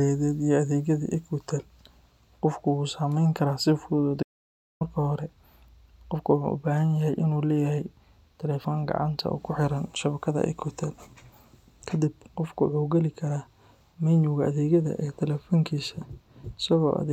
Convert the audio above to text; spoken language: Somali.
maliyadeed iyo adeegyadii Equitel qofku wuu samayn karaa si fudud oo Marka hore, qofka wuxuu u baahan yahay inuu leeyahay taleefan gacanta oo ku xiran shabakadda Equitel. Kadib, qofku wuxuu gali karaa menu-ga adeegyada ee taleefankiisa isagoo